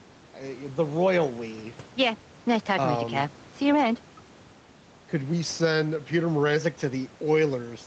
uh, the royal we? Yeah, Nice talking um, with you, Cap. Um, See you around. Could we send Peter Mrazek to the Oilers